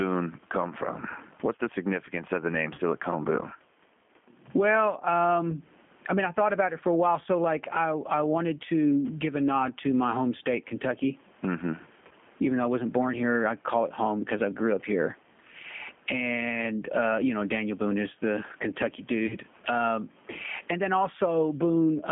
Boone come from? What's the significance of the name Silicone Boone? Well, um, I mean, I thought about it for a while. So, like, I, I wanted to give a nod to my home state, Kentucky. Mm-hmm. Even though I wasn't born here, I call it home because I grew up here. And, uh, you know, Daniel Boone is the Kentucky dude. Um, and then also, Boone,